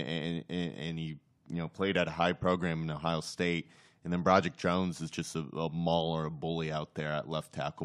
and, and, and he you know played at a high program in Ohio State and then Broderick Jones is just a, a or a bully out there at left tackle